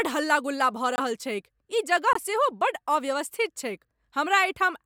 हल्ला गुल्ला भऽ रहल छैक, ई जगह सेहो बड़ अव्यवस्थित छैक, हमरा एहिठाम